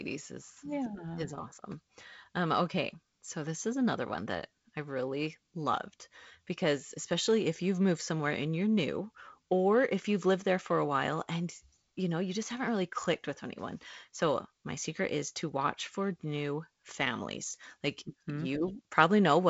ladies is yeah. is awesome. Um, okay, so this is another one that I really loved because especially if you've moved somewhere and you're new, or if you've lived there for a while and you know you just haven't really clicked with anyone. So my secret is to watch for new families. Like mm-hmm. you probably know what